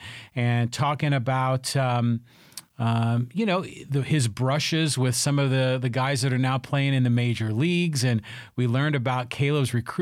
and talking about um, um, you know, the, his brushes with some of the, the guys that are now playing in the major leagues. And we learned about Caleb's recruiting